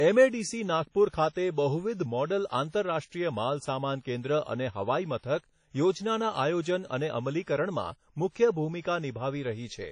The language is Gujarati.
એમએડીસી નાગપુર ખાતે બહુવિધ મોડલ આંતરરાષ્ટ્રીય માલસામાન કેન્દ્ર અને હવાઈમથક યોજનાના આયોજન અને અમલીકરણમાં મુખ્ય ભૂમિકા નિભાવી રહી છે.